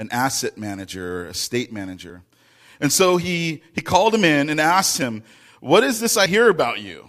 an asset manager, a state manager. And so he, he called him in and asked him, What is this I hear about you?